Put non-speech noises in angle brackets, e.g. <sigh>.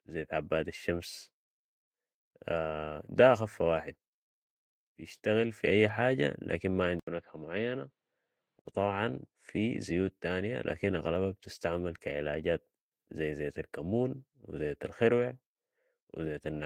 زيت عباد الشمس <hesitation> ده اخف واحد و بيشتغل في اي حاجة لكن ما عنده نكهة معينة و طبعاً في زيوت تانية لكن اغلبها بتستعمل كعلاج ذي زيت الكمون و زيت الخِروِع و زيت